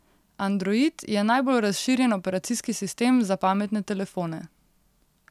Android je najbolj razširjen operacijski sistem za pametne telefone.